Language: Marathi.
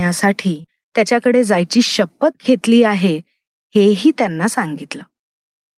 घेण्यासाठी त्याच्याकडे जायची शपथ घेतली आहे हेही त्यांना सांगितलं